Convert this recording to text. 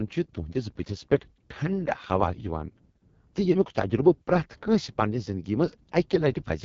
چِھ تُہنٛدس بُتھس پٮ۪ٹھ ٹھنڈٕ ہوا یوان تہٕ ییٚمِیُک تجربہٕ پرٛٮ۪تھ کٲنٛسہ پننِہ زندگی منٛز اکہ لٹہِ پَزِ